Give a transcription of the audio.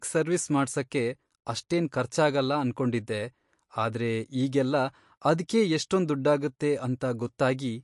service ಮಾಡ್ಸಕ್ಕೆ ಅಷ್ಟೇನ್ ಖರ್ಚಾಗಲ್ಲ ಅನ್ಕೊಂಡಿದ್ದೆ, ಆದ್ರೆ ಈಗೆಲ್ಲ ಅದ್ಕೇ ಎಷ್ಟೊಂದ್ ದುಡ್ಡಾಗತ್ತೆ ಅಂತ ಗೊತ್ತಾಗಿ